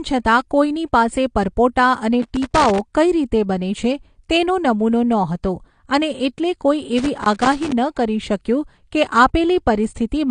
છતાં કોઈની પાસે પરપોટા અને ટીપાંઓ કઈ રીતે બને છે તેનો નમૂનો નહોતો અને એટલે કોઈ એવી આગાહી ન કરી શક્યું કે આપેલી પરિસ્થિતિમાં